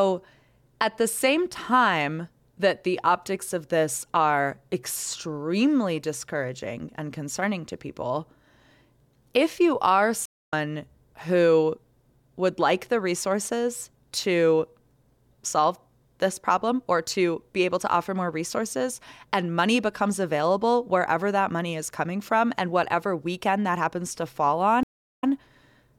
at the same time, that the optics of this are extremely discouraging and concerning to people. If you are someone who would like the resources to solve this problem or to be able to offer more resources and money becomes available wherever that money is coming from and whatever weekend that happens to fall on